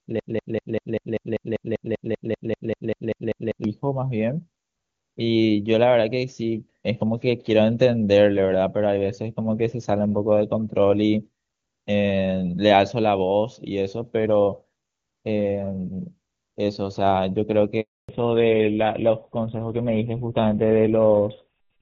hijo más bien. Y yo la verdad que sí, es como que quiero entenderle, ¿verdad? Pero hay veces como que se sale un poco de control y eh, le alzo la voz y eso, pero eh, eso, o sea, yo creo que eso de la- los consejos que me diste justamente de los